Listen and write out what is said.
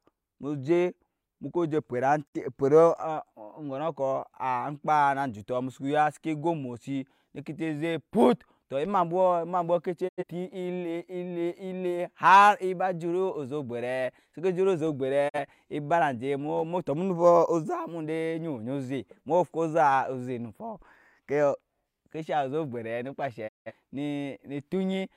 mu je muku je pyet abi pyet amkpaa na anjunts musu ku ga seke go amɔ si ne keci zek tɔ eman bwos keci eti ele el ele har e ba jut ozo gberee seke jut ozo gberee eba na nje tɔ onumpɔɔ ozap mu de ewe onyi oze mu fwa ocap oze onumps tɔɔ oŋke eshan ozo gberee ene kpaa ensheɛ ne ne ettunyi